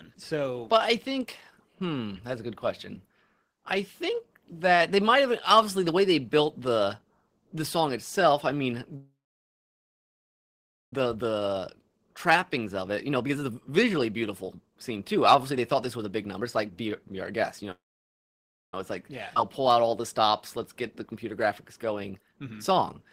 so but i think hmm that's a good question i think that they might have obviously the way they built the the song itself, I mean the the trappings of it, you know, because it's a visually beautiful scene too. Obviously, they thought this was a big number. It's like be be our guest, you know. It's like yeah. know, pull out all the stops. Let's get the computer graphics going mm-hmm. song.